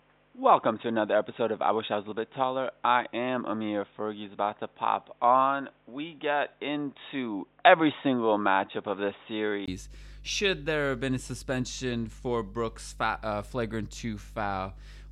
Welcome to another episode of I Wish I Was a Little Bit Taller. I am Amir. Fergie's about to pop on. We get into every single matchup of this series. Should there have been a suspension for Brooks' fa- uh, flagrant 2 foul?